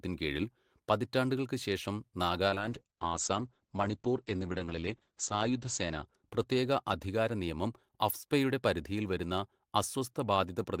കീഴിൽ, പതിറ്റാണ്ടുകൾക്ക് ശേഷം, നാഗാലാൻഡ്, ആസാം, മണിപ്പൂർ എന്നിവിടങ്ങളിലെ സായുധ സേന പ്രത്യേക അധികാര നിയമം അഫ്സ്പയുടെ പരിധിയിൽ വരുന്ന അസ്വസ്ഥബാധിത